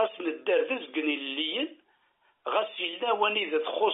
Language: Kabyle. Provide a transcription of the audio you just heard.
Ɣas nedder d azgen-ilelliyen, ɣas yella wanida txuṣ